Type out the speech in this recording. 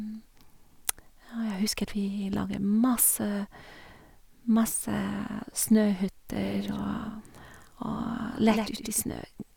ja, jeg husket vi lage masse masse snøhytter og og lekte uti snøen